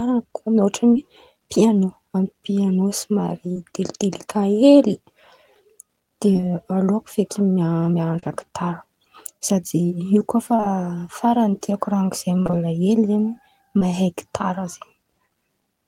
ianaran̈a koa miôtran̈y pianô, fa pianô somary telitelikà hely de aleoko feky mian̈atra gitara; sady io koa fa faran̈y tiako rango zay mbala hely mahay gitara zen̈y.